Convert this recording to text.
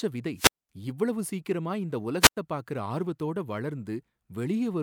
விதை இவ்வளவு சீக்கிரமா இந்த உலகத்த பாக்கற ஆர்வத்தோட வளர்ந்து வெளிய